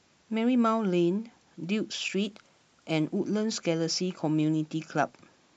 Marymount Lane Duke Street and Woodlands Galaxy Community Club